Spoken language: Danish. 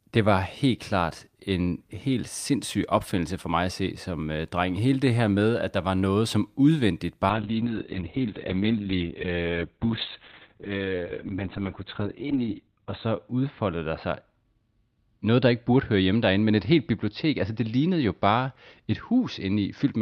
Det var helt klart en helt sindssyg opfindelse for mig at se som øh, dreng. Hele det her med, at der var noget, som udvendigt bare lignede en helt almindelig øh, bus, øh, men som man kunne træde ind i, og så udfoldede der sig noget, der ikke burde høre hjemme derinde, men et helt bibliotek. Altså, det lignede jo bare et hus indeni, fyldt